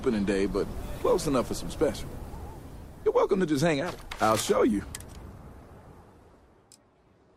opening day, but close enough for some special. You're welcome to just hang out. I'll show you.